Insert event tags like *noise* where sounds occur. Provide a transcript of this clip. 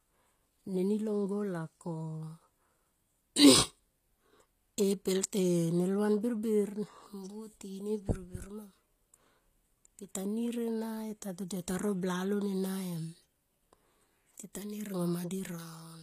neni lo ngol a ko *noise* e pel e nel van birbir mbuo tinie birbir ma pe ta nir ena yo ta ro blalon ena em tita nir ngo madie naun.